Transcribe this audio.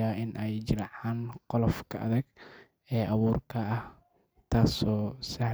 in ay jilcaan qolofka adag ee abuurka ah taasoo